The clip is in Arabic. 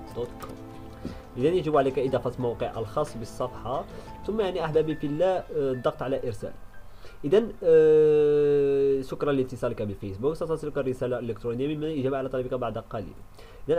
إذا يجب عليك إضافة موقع الخاص بالصفحة ثم يعني أحبابي في الله الضغط على إرسال اذا آه، شكرا لاتصالك بالفيسبوك ستصلك الرساله الالكترونيه من الاجابه على طلبك بعد قليل اذا